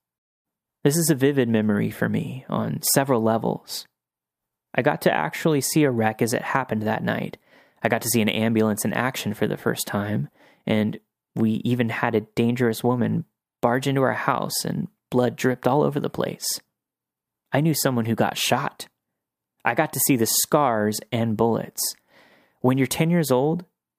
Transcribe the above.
This is a vivid memory for me on several levels. I got to actually see a wreck as it happened that night. I got to see an ambulance in action for the first time, and we even had a dangerous woman barge into our house and blood dripped all over the place. I knew someone who got shot. I got to see the scars and bullets. When you're 10 years old,